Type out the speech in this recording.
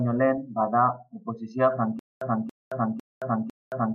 baino lehen, bada oposizioa frankistek